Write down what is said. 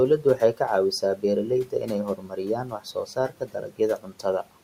Dawladdu waxay ka caawisaa beeralayda inay horumariyaan wax soo saarka dalagyada cuntada.